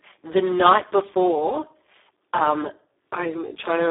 the mm. night before um i'm trying to remember